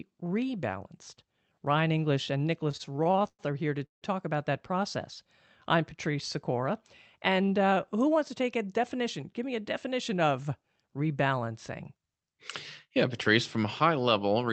rebalanced. Ryan English and Nicholas Roth are here to talk about that process. I'm Patrice Sikora, and uh, who wants to take a definition? Give me a definition of rebalancing. Yeah, Patrice, from a high level,